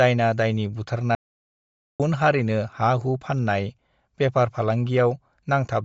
दाइना दाइनी बुथारनाय गुबुन हारिनो हा हु फाननाय बेफार फालांगियाव नांथाबनो